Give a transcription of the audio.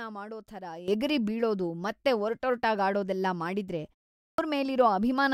ಮಾಡೋ ಥರ ಎಗರಿ ಬೀಳೋದು ಮತ್ತೆ ಒರಟೊರ್ಟಾಗಿ ಆಡೋದೆಲ್ಲ ಮಾಡಿದ್ರೆ ಅವ್ರ್‌ ಮೇಲಿರೋ ಅಭಿಮಾನ